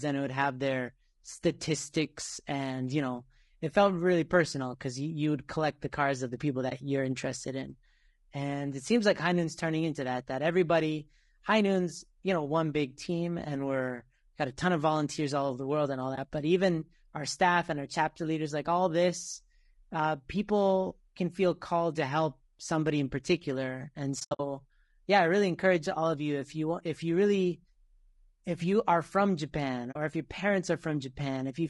and it would have their statistics, and you know, it felt really personal because you, would collect the cards of the people that you're interested in. And it seems like High Noon's turning into that, that everybody, High Noon's, you know, one big team, and we're got a ton of volunteers all over the world and all that. But even our staff and our chapter leaders, like all this, uh, people can feel called to help somebody in particular. And so, yeah, I really encourage all of you if you if you really if you are from Japan or if your parents are from Japan, if you